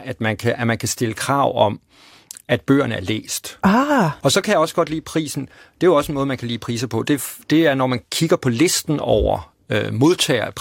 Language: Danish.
at man, kan, at man kan stille krav om, at bøgerne er læst. Ah. Og så kan jeg også godt lide prisen. Det er jo også en måde, man kan lide priser på. Det, det er, når man kigger på listen over øh, modtager af